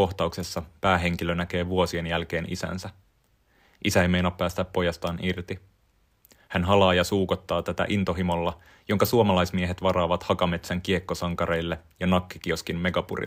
kohtauksessa päähenkilö näkee vuosien jälkeen isänsä. Isä ei meina päästä pojastaan irti. Hän halaa ja suukottaa tätä intohimolla, jonka suomalaismiehet varaavat hakametsän kiekkosankareille ja nakkikioskin